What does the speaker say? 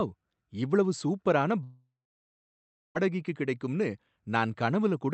இவ்வளவு சூப்பரான வாடகைக்கு கிடைக்கும்னு நான் கனவுல கூட